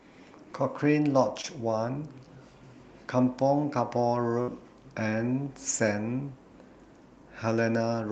Cochrane Lodge one Kampong Kapor Road and Saint Helena